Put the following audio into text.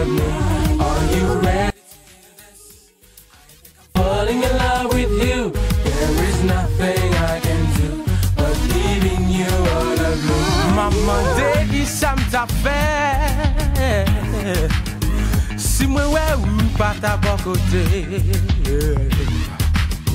Si mwen wè ou pa ta bon kote